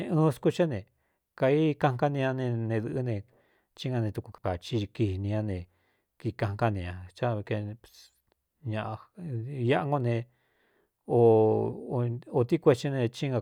ɨɨn skuxé ne kaikaꞌan kánia ne ne dɨ̄ꞌɨ́ ne chí nga ne tuku kāachi kini ñá ne kikaꞌnká ne ña a ñaꞌ iꞌa ngo ne ōtí kuetí ne chí nga